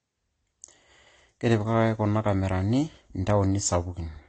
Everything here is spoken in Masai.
Ketipikaki kuna kamerani intauni sapukin